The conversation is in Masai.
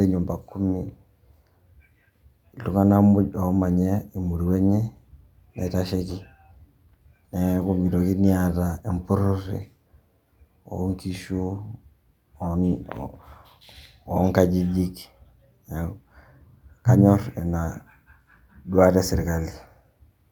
le nyumba kumi iltung'anak moj omanya emurua enye, naitasheki. Neeku mitokini aata empurrore onkishu onkajijik, kanyor inaduata esirkali.